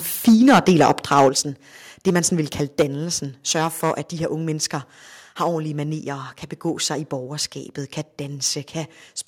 finere del af opdragelsen. Det man sådan vil kalde dannelsen. Sørger for, at de her unge mennesker har ordentlige manerer, kan begå sig i borgerskabet, kan danse, kan spille